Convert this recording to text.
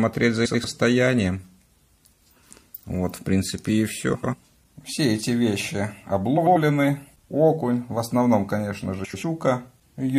смотреть за их состоянием. Вот, в принципе, и все. Все эти вещи обловлены. Окунь, в основном, конечно же, щука. Юрию